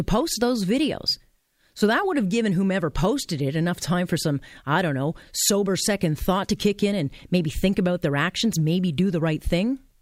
post those videos. So that would have given whomever posted it enough time for some, I don't know, sober second thought to kick in and maybe think about their actions, maybe do the right thing.